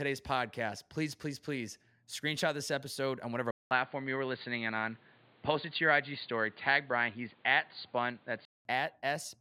today's podcast, please, please, please screenshot this episode on whatever platform you were listening in on. Post it to your IG story. Tag Bryan. He's at Spunt. That's at S